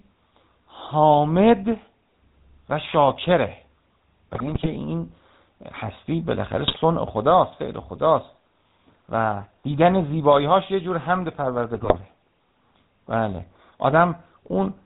حامد و شاکره برای اینکه این هستی بالاخره سن خداست فعل خداست و دیدن زیبایی هاش یه جور حمد پروردگاره بله آدم اون